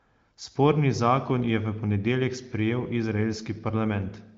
Sporni zakon je v ponedeljek sprejel izraelski parlament.